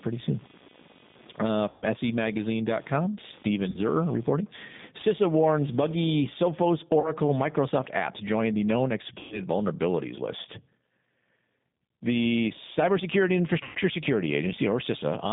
pretty soon. Uh, scmagazine.com, Steven Zurier reporting. CISA warns buggy Sophos, Oracle, Microsoft apps join the known exploited vulnerabilities list. The Cybersecurity Infrastructure Security Agency, or CISA, on